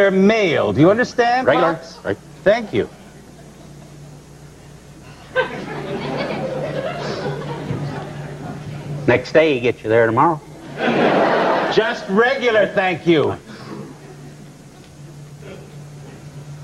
mail. Do you understand? Regular. Right. Thank you. Next day, he gets you there tomorrow. Just regular, thank you.